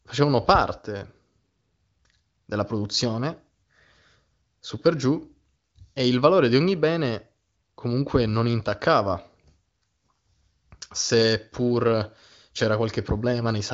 facevano parte della produzione su per giù e il valore di ogni bene comunque non intaccava seppur c'era qualche problema nei